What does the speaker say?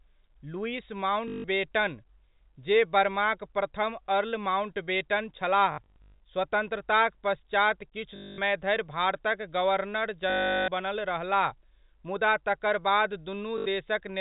Louis Mountbatten, जे बर्माक प्रथम अर्ल माउण्टबेटन छलाह, स्वतन्त्रताक पश्चात किछु समय धरि भारतक गवर्नर बनल रहलाह मुदा तकर बाद दुनू देशक